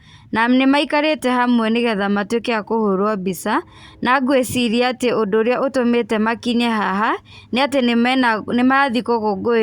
Na nĩmaikarĩte hamwe nĩgetha matuĩke a kũhũrwo mbica na ngwĩciria atĩ ũndũ ũrĩa ũtũmĩte makinye haha nĩ atĩ nĩ marathiĩ gũkũngũĩra